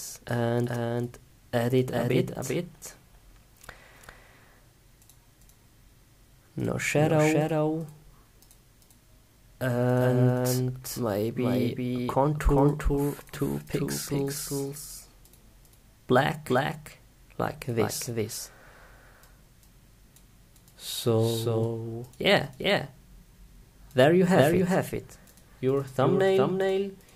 and add it a bit no shadow and maybe a contour of two pixels black like this so yeah, there you have it. Your thumbnail.